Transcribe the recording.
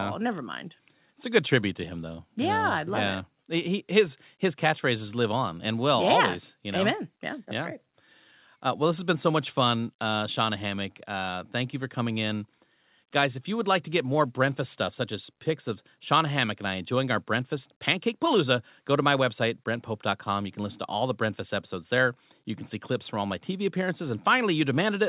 never mind. It's a good tribute to him, though. Yeah, I love it. He, his his catchphrases live on and will always. You know. Amen. Yeah. That's yeah. great. Uh, well, this has been so much fun, uh, Shawna Hamic. Uh, thank you for coming in. Guys, if you would like to get more breakfast stuff, such as pics of Shawna Hamic and I enjoying our breakfast pancake palooza, go to my website, brentpope.com. You can listen to all the breakfast episodes there. You can see clips from all my TV appearances. And finally, you demanded